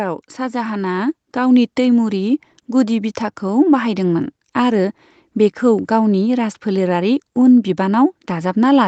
शाहजाहानआ गावनि तैमूरी गुदि बिथाखौ बाहायदोंमोन आरो बेखौ गावनि राजफोलेरारि उन बिबानाव दाजाबना